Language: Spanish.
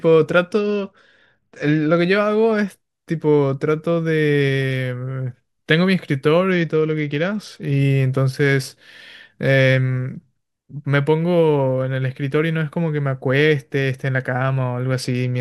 Tipo, trato. el- lo que yo hago es tipo, trato de... Tengo mi escritorio y todo lo que quieras y entonces em, me pongo en el escritorio y no es como que me acueste, esté en la cama o algo así